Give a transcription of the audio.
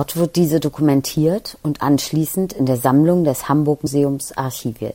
Ort wird diese dokumentiert und anschließend in der Sammlung des Hamburg-Museums archiviert.